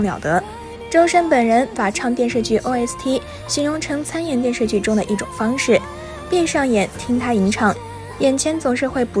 了得。周深本人把唱电视剧 OST 形容成参演电视剧中的一种方式。闭上眼听他吟唱，眼前总是会不